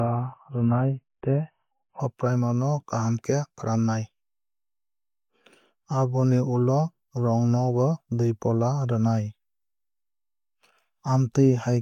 rwnai tei o primer no kaham khe fwranai. Aboni ulo rong no bo dui pola rwnai. Amtwui hai